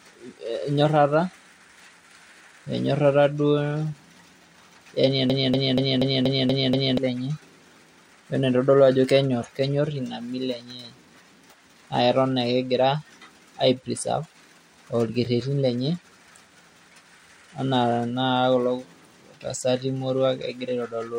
enyorata , enyorata duo Yani